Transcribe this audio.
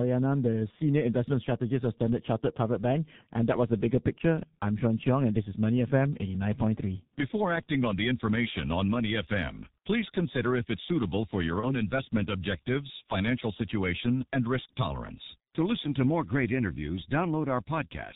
Narayanan, the Senior Investment Strategist of Standard Chartered Private Bank. And that was the bigger picture. I'm Sean Cheong, and this is Money FM 89.3. Before acting on the information on Money FM, please consider if it's suitable for your own investment objectives, financial situation, and risk tolerance. To listen to more great interviews, download our podcasts